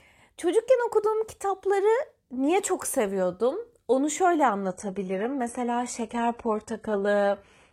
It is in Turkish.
Çocukken okuduğum kitapları niye çok seviyordum? Onu şöyle anlatabilirim. Mesela Şeker Portakalı,